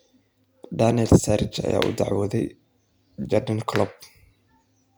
Daniel Sturridge ayaa u dacwooday Jurgen Klopp